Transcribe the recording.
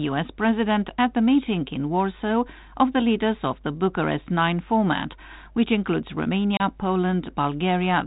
US president at the meeting in Warsaw of the leaders of the Bucharest 9 format, which includes Romania, Poland, Bulgaria,